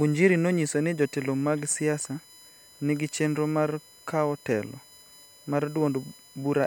Ngunjiri nonyiso ni jotelo mag siasa nigi chenro mar kawo telo mar duond bura